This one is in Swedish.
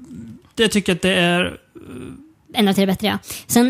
det tycker jag att det är eh, ändra till det bättre. Ja. Sen